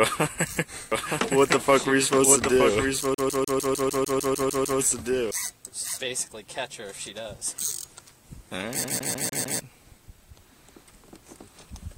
are. what the fuck were you supposed to do? Just basically catch her if she does. Alright.